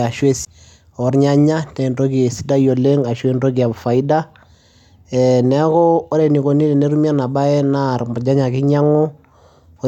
ashu esiai ornyanya nee entoki sidai oleng' ashu entoki e faida. Ee neeku ore enikoni tenetumi ena baye naa impurjany ake inyang'u,